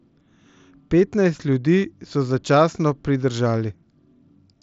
Petnajst ljudi so začasno pridržali.